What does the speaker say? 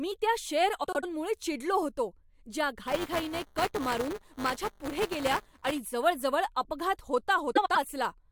मी त्या शेअर ऑटोंमुळे चिडलो होतो, ज्या घाईघाईने कट मारून माझ्या पुढे गेल्या आणि जवळजवळ अपघात होता होता वाचला.